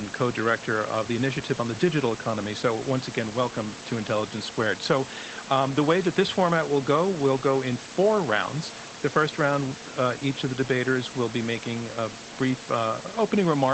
co-director of the Initiative on the Digital Economy. So once again, welcome to Intelligence Squared. So um, the way that this forum format will go, we'll go in four rounds. The first round, uh, each of the debaters will be making a brief uh, opening remarks